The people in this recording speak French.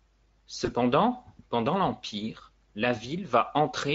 Cependant, pendant l'Empire, la ville va entrer